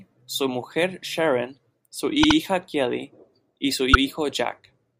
su mujer Sharon, su hija Kelly y su hijo Jack.